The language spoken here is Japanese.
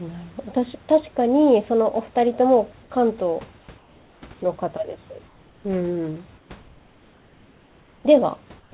なるほど。私、確かに、そのお二人とも関東の方です。うん。では、